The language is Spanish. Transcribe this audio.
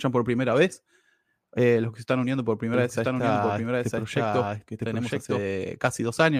por primera vez, eh, los que se están uniendo por primera vez a, este proyecto que tenemos hace casi dos años